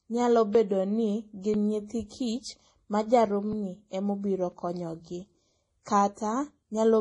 nyalo bedo ni gin nyithi kich ma ja rum ni emobiro konyogi. Kata nyalo